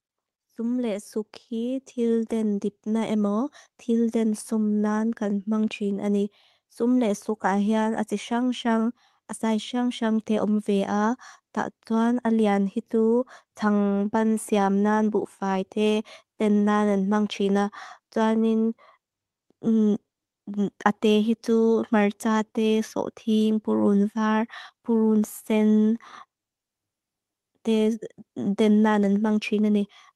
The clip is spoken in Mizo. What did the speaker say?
Þum le suk hi til den dipna emo til den som nan kan mang trin ani. Þum le suk a hian asai xang xang te om vea ta tuan alian hitu tang ban siam nan bu fae te den nanan mang trina. Tuan nin a te hitu marja te sothim purun far, purun sen te den nanan mang trina ni.